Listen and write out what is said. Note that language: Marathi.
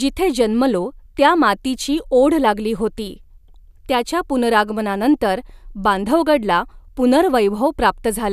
जिथे जन्मलो त्या मातीची ओढ लागली होती त्याच्या पुनरागमनानंतर बांधवगडला पुनर्वैभव प्राप्त झाले